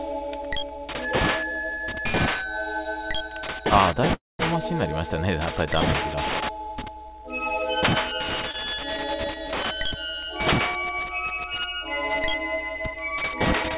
だいぶマシになりましたね、与えた雨が。